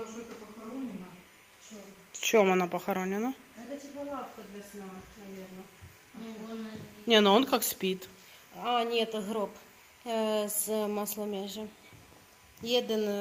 что это похоронено. В чем она похоронена? Это типа лавка для сна, наверное. Ну, не, ну он как спит. А, нет, гроб э, с маслом мяжи. Єден